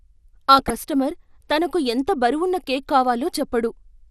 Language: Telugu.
ఆ కస్టమర్ తనకు ఎంత బరువున్న కేక్ కావాలో చెప్పడు.